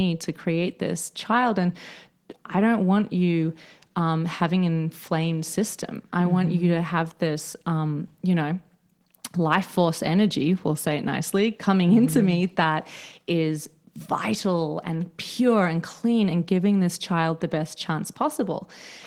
to create this child. And I don't want you um, having an inflamed system. I mm-hmm. want you to have this, um, you know, life force energy, we'll say it nicely, coming into mm-hmm. me that is vital and pure and clean and giving this child the best chance possible.